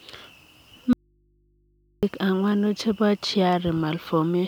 angwanu chepo chiari malfomations